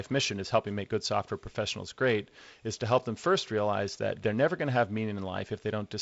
mission is helping make good software professionals great, is to help them first realize that they're never going to have meaning in life if they don't